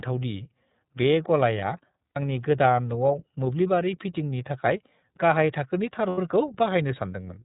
जोंथाव दि बे गलाया आंनि गोदान न'आव मोब्लिबारि फिटिंनि थाखाय गाहाय थाखोनि थारफोरखौ बाहायनो सान्दोंमोन!